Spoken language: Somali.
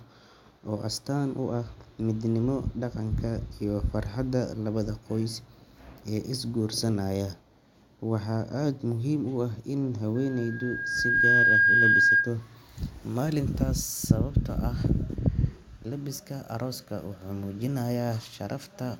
oo astaan u ah midnimo, dhaqanka, iyo farxadda labada qoys ee isguursanaya. Waxaa aad muhiim u ah in haweeneyda si gaar ah u labisato maalintaas, sababtoo ah labiska arooska wuxuu muujinayaa sharafta,